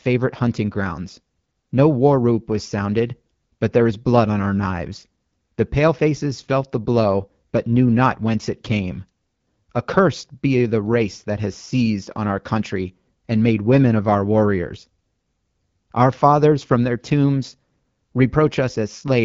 favorite hunting grounds. No war whoop was sounded, but there is blood on our knives. The pale faces felt the blow, but knew not whence it came. Accursed be the race that has seized on our country and made women of our warriors. Our fathers from their tombs reproach us as slaves